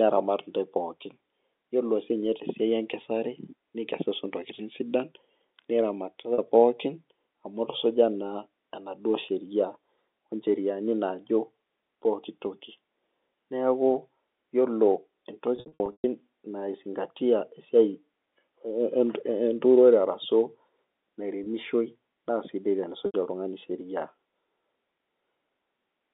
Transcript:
te pooki. iyiolo sii ninye tesiai enkesare, ninkesusus. ntokitin sidan. niramatata pookin amu itusuja naa enaduoo Sheria .incheriani naajo pooki toki. neeku iyiolo entoki pookin nai zingatia esiai enturore arashu nairemishoi naa sidai tenesuj oltungani Sheria.